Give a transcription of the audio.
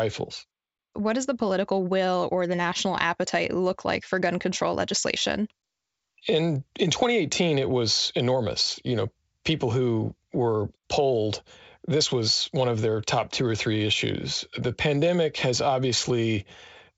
rifles. What does the political will or the national appetite look like for gun control legislation? In in 2018, it was enormous. You know, people who were polled, this was one of their top two or three issues. The pandemic has obviously